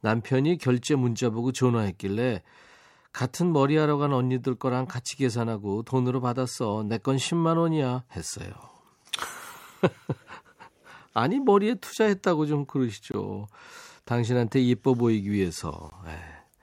남편이 결제 문자 보고 전화했길래 같은 머리하러 간 언니들 거랑 같이 계산하고 돈으로 받았어. 내 건 10만원이야. 했어요. 아니 머리에 투자했다고 좀 그러시죠. 당신한테 예뻐 보이기 위해서. 에이.